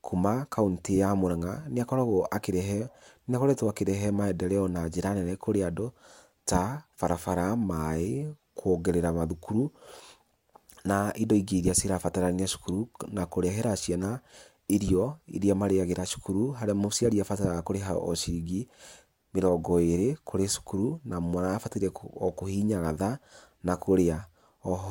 kuma kautĩ ya Mũrang'a, nĩ akoragwo akĩrehe, nĩ akoretwo akĩrehe maendereo na njĩra nene kũrĩ andũ ta barabara, maĩ, kuongerera mathukuru na indo ingĩ iria irabatarania cukuru na kũrehera ciana irio iria mariagĩra cukuru harĩa mũciari abataraga kũrĩha o ciringi mĩrongo ĩrĩ kũrĩ cukuru na mwana abataire o kũhihinya gathaa na kũrĩa. O